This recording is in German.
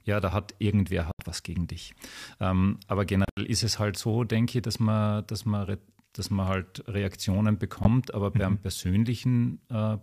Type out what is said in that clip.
Ja, da hat irgendwer hat was gegen dich. Ähm, aber generell ist es halt so, denke ich, dass man dass man dass man halt Reaktionen bekommt, aber mhm. beim persönlichen äh,